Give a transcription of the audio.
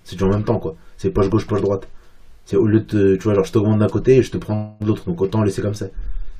c'est du en même temps, quoi. C'est poche gauche, poche droite. C'est au lieu de, te- tu vois, genre je t'augmente d'un côté et je te prends de l'autre, donc autant laisser comme ça.